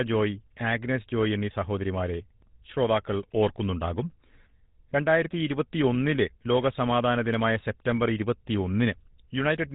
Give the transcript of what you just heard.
ജോയ് ആഗ്നസ് ജോയ് എന്നീ സഹോദരിമാരെ ശ്രോതാക്കൾ ഓർക്കുന്നുണ്ടാകും രണ്ടായിരത്തി ഇരുപത്തിയൊന്നിലെ ലോക സമാധാന ദിനമായ സെപ്റ്റംബർ ഇരുപത്തിയൊന്നിന് യുണൈറ്റഡ്